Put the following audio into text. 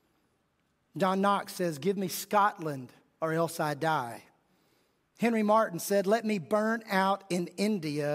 John Knox says, Give me Scotland or else I die. Henry Martyn said, Let me burn out in India